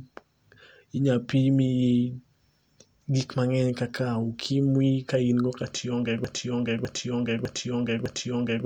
inya pim gik mang'eny kaka ukimwi ka in go kata ionge